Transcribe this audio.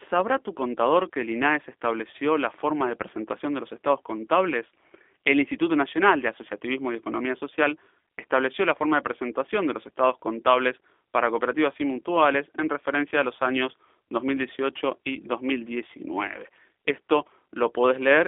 ¿sabrá tu contador que el INAES estableció la forma de presentación de los estados contables? El Instituto Nacional de Asociativismo y Economía Social estableció la forma de presentación de los estados contables para cooperativas y mutuales en referencia a los años 2018 y 2019. Esto lo podés leer